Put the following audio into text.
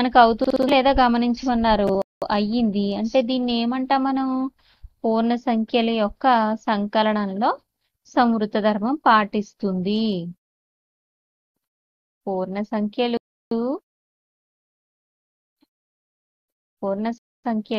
మనకు అవుతుంది లేదా గమనించమన్నారు అయ్యింది అంటే దీన్ని ఏమంటాం మనం పూర్ణ సంఖ్యల యొక్క సంకలనంలో సంవృత ధర్మం పాటిస్తుంది పూర్ణ సంఖ్యలు పూర్ణ సంఖ్యలు